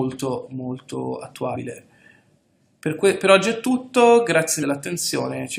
molto molto attuabile. Per, per oggi è tutto, grazie dell'attenzione, ci